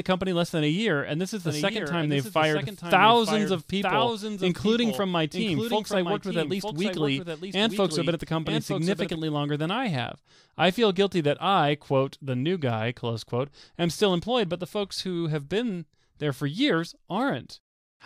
the company less than a year, and this is the second time they've fired thousands of people, including from my team, folks I worked with at least weekly, and folks who have been at the company significantly longer than I have. I feel guilty that I, quote, the new guy, close quote, am still employed, but the folks who have been there for years aren't.